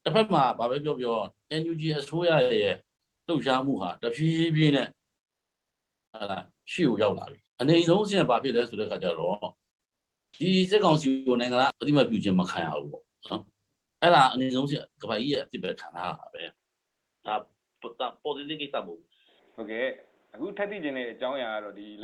စ်ဖက်မှာဘာပဲပြောပြော NUG အစိုးရရဲ့လှုပ်ရှားမှုဟာတဖြည်းဖြည်းနဲ့ဟာလာရှေ့ကိုရောက်လာပြီအနေဆုံးအဆင့်ဘာဖြစ်လဲဆိုတဲ့အခါကျတော့ဒီစစ်ကောင်စီကိုနိုင်ငံကအတိမပြုခြင်းမခံရဘူးပေါ့နော်အဲ့ဒါအနေဆုံးအဆင့်ကဘာကြီးရဲ့အဖြစ်ပဲခံရတာပဲဒါ positive ကိစ္စမဟုတ်ဘူးဟုတ်ကဲ့အခုထပ်သိကျင်တဲ့အကြောင်းအရာကတော့ဒီလက်နက်ကင